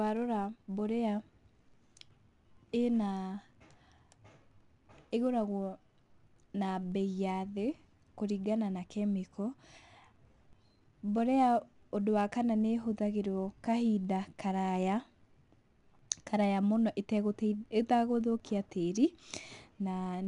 warora mbolea ĩgũragwo na mbei ya thĩ kũringana na kemiko. Mbolea ũndũ wa kana nĩĩhũthagĩrwo kahinda karaya mũno ĩtegũthũkia tĩĩri, na